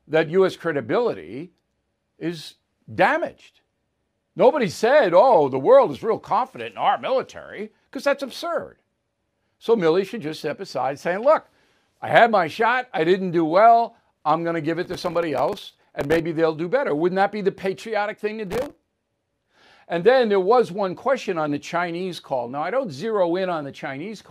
that U.S. credibility is damaged. Nobody said, oh, the world is real confident in our military, because that's absurd. So Milley should just step aside saying, look, I had my shot. I didn't do well. I'm going to give it to somebody else, and maybe they'll do better. Wouldn't that be the patriotic thing to do? And then there was one question on the Chinese call. Now, I don't zero in on the Chinese